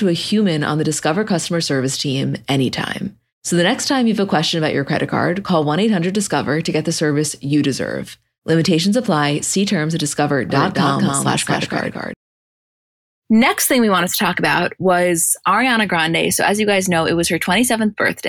to a human on the Discover customer service team anytime. So the next time you have a question about your credit card, call 1 800 Discover to get the service you deserve. Limitations apply. See terms at discover.com/slash credit card. Next thing we wanted to talk about was Ariana Grande. So, as you guys know, it was her 27th